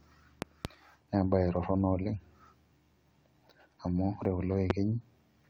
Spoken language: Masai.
na embae toronok oleng amu ore kulo ekenyi